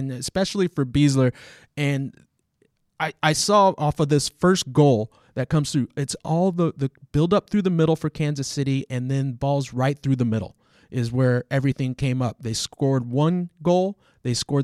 especially for Besler. And I, I saw off of this first goal that comes through, it's all the, the build up through the middle for Kansas City and then balls right through the middle is where everything came up. They scored one goal, they scored